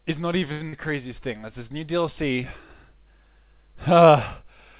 is not even the craziest thing. There's this new DLC. Uh,